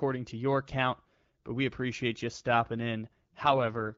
according to your count, but we appreciate you stopping in, however,